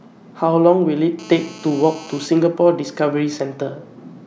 How Long Will IT Take to Walk to Singapore Discovery Centre